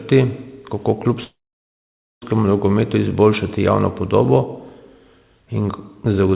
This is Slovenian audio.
kako klubskemu nogometu izboljšati javno podobo in